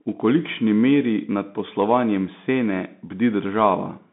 V kolikšni meri nad poslovanjem Sene bdi država?